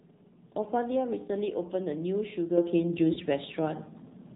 Ofelia recently opened A New Sugar Cane Juice Restaurant